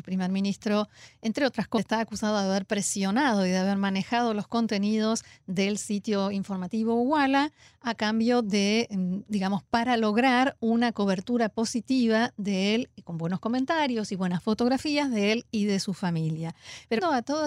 primer ministro, entre otras cosas, está acusado de haber presionado y de haber manejado los contenidos del sitio informativo Walla a cambio de, mm, digamos, para lograr una cobertura positiva de él, con buenos comentarios y buenas fotografías de él y de su familia. Pero a todas